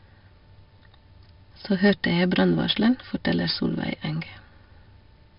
Så hørte jeg brannvarsleren, forteller Solveig Eng.